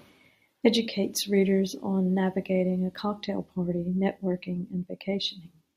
educates readers on navigating a cocktail party, networking, and vacationing.